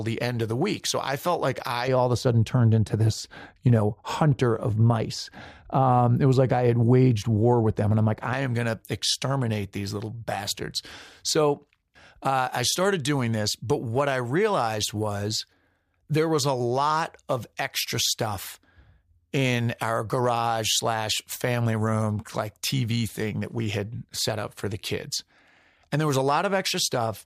the end of the week. So, I felt like I all of a sudden turned into this, you know, hunter of mice. Um, it was like I had waged war with them, and I'm like, I am going to exterminate these little bastards. So, uh, I started doing this, but what I realized was there was a lot of extra stuff in our garage slash family room, like TV thing that we had set up for the kids. And there was a lot of extra stuff.